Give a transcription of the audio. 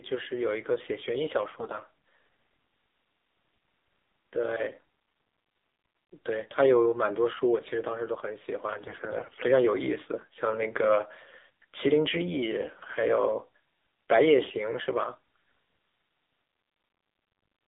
就是有一个写悬疑小说的，对对，他有蛮多书，我其实当时都很喜欢，就是非常有意思，像那个《麒麟之翼》，还有《白夜行》，是吧？